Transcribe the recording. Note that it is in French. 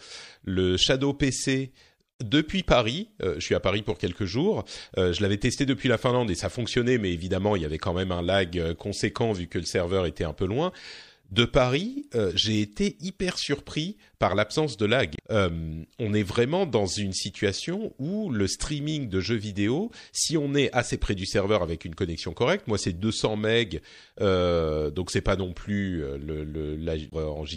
le Shadow PC depuis Paris, euh, je suis à Paris pour quelques jours, euh, je l'avais testé depuis la Finlande et ça fonctionnait, mais évidemment il y avait quand même un lag euh, conséquent vu que le serveur était un peu loin. De Paris, j'ai été hyper surpris par l'absence de lag. on est vraiment dans une situation où le streaming de jeux vidéo, si on est assez près du serveur avec une connexion correcte, moi c'est 200 meg donc c'est pas non plus le, en